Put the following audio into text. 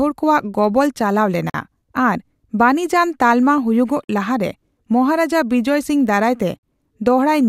ᱠᱚᱣᱟᱜ ᱜᱚᱵᱚᱞ ᱪᱟᱞᱟᱣ ᱞᱮᱱᱟ ᱟᱨ ᱵᱟᱹᱱᱤᱡᱽᱟᱱ ᱛᱟᱞᱢᱟ ᱦᱩᱤᱭᱩᱜ ᱞᱟᱦᱟᱨᱮ ᱢᱚᱦᱟᱨᱟᱡᱟ ᱵᱤᱡᱚᱭ ᱥᱤᱝ ᱫᱟᱨᱟᱭᱛᱮ ᱫᱚᱲᱦᱟᱭ